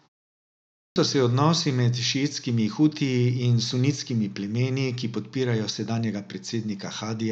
so se odnosi med šiitskimi Hutiji in sunitskimi plemeni, ki podpirajo sedanjega predsednika Hadija,